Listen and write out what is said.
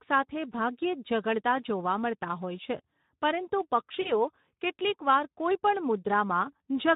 સાથે ભાગ્યે જ ઝઘડતા જોવા મળતા હોય છે પરંતુ પક્ષીઓ કેટલીકવાર કોઈ પણ મુદ્રામાં